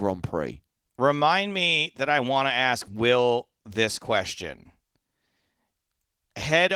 Grand Prix. Remind me that I want to ask Will this question. Head